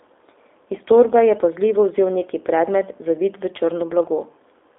Iz torbe je pazljivo vzel neki predmet, zavit v črno blago.